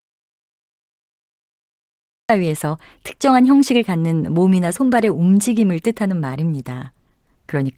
따위에서 특정한 형식을 갖는 몸이나 손발의 움직임을 뜻하는 말입니다. 그러니까